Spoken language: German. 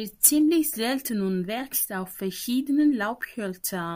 ist ziemlich selten und wächst auf verschiedenen Laubhölzern.